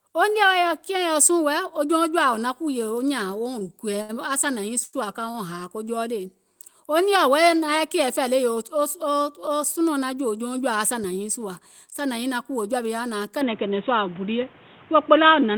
wo nìe wɛɛ̀ kiɛ̀ŋ yaȧ suùŋ wɛɛ̀ jouŋ jɔ̀ȧa naŋ kùwùì nyȧȧŋ wouŋ gɔ̀ɔ̀ɛ̀ sȧnȧŋ nyiiŋ sùȧ wo ka wouŋ hȧȧ jɔɔlèe, wo nìeɔ̀ hɔɛɛ̀ naŋ yɛi kɛ̀ɛ̀fɛ̀ɛ̀ le wo sunɔ̀ɔŋ naŋ jòò jouŋ jɔ̀ȧa aŋ sȧnȧŋ nyiiŋ sùȧ, aŋ sȧnȧŋ nyaŋ naŋ kùwò wii ȧŋ yaȧuŋ naȧŋ kɛ̀nɛ̀nkɛ̀nɛ̀ŋ sùȧ, wèè kpoloo aŋ hnȧŋ naȧŋ,